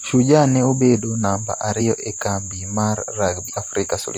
Shujaa ne obedo namba ariyo e kambi mar Rugby Africa